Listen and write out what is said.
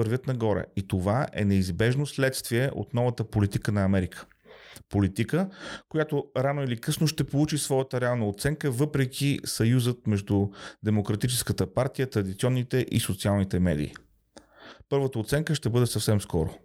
вървят нагоре и това е неизбежно следствие от новата политика на Америка – политика, която рано или късно ще получи своята реална оценка, въпреки съюзът между Демократическата партия, традиционните и социалните медии. Първата оценка ще бъде съвсем скоро